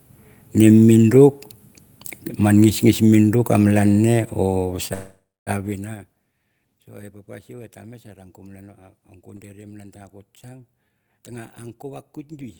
mi minaruk man ngnis mi min minaruk amalan nge or vasa vini so e papa siu e taim or ila dere malan ake kang i ko vatur duice